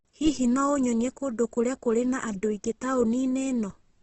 Hihi no ũnyonie kũndũ kũrĩa kũrĩ na andũ aingĩ taũni-inĩ ĩno?